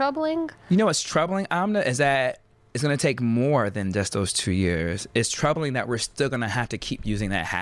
troubling? You know, what's troubling, Amna, is that it's going to take more than just those two years. It's troubling that we're still going to have to keep using that